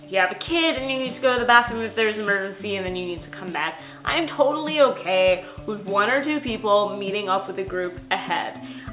you have a kid and you need to go to the bathroom if there's an emergency and then you need to come back. I'm totally okay with one or two people meeting up with a group ahead.